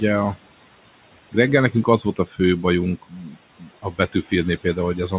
ugye a Greggel nekünk az volt a fő bajunk a Battlefieldnél például, hogy ez a